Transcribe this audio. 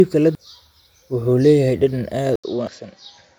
Hilibka la wuxuu leeyahay dhadhan aad wanaagsan.